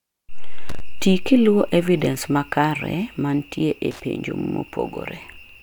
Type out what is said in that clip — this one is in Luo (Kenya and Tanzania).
tii kiluwo evidence makaremantie ee penjo mopogore